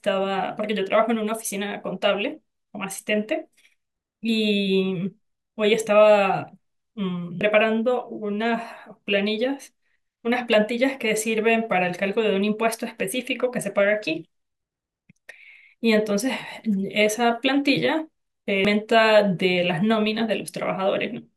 estaba, porque yo trabajo en una oficina contable como asistente, y hoy estaba mm, preparando unas planillas, unas plantillas que sirven para el cálculo de un impuesto específico que se paga aquí. Y entonces esa plantilla eh, alimenta de las nóminas de los trabajadores, ¿no?